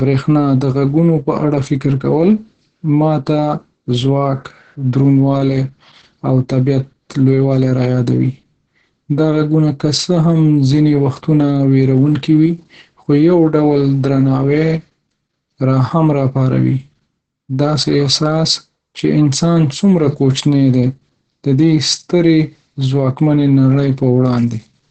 بریښنا د غږونو په اړه فکر کول ما ته ځواک، دروندوالی، او طبیعت لویوالی رايادوي. دا غږونه، که څه هم ځینې وختونه ویرونکي وي، خو یو ډول درناوی را - هم راپاروي، داسې احساس چې انسان څومره کوچنی دی د دې سترې، ځواکمنې نړۍ په وړاندې.